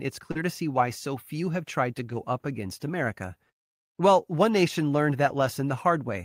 it's clear to see why so few have tried to go up against America. Well, one nation learned that lesson the hard way